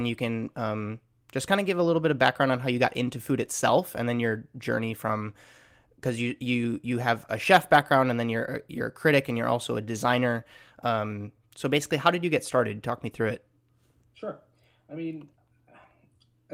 and you can um, just kind of give a little bit of background on how you got into food itself, and then your journey from because you you you have a chef background, and then you're you're a critic, and you're also a designer. Um, so basically, how did you get started? Talk me through it. Sure. I mean,